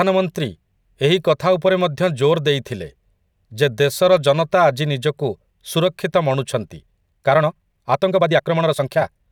ପ୍ରଧାନମନ୍ତ୍ରୀ ଏହି କଥା ଉପରେ ମଧ୍ୟ ଜୋର ଦେିଥିଲେ ଯେ ଦେଶର ଜନତା ଆଜି ନିଜକୁ ସୁରକ୍ଷିତ ମଣୁଛନ୍ତି, କାରଣ ଆତଙ୍କବାଦୀ ଆକ୍ରମଣର ସଂଖ୍ୟା